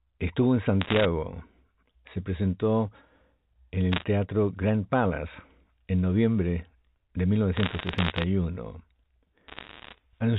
estuvo en Santiago. Se presentó en el Teatro Grand Palace en noviembre de 1961. Anunció